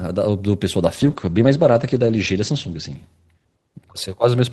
a da- do pessoal da Philco, bem mais barata que da LG e da Samsung, assim. Isso é quase o mesmo